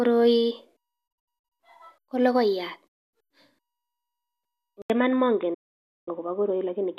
Koroi ko logoiyat ,en iman mongen akobo koroi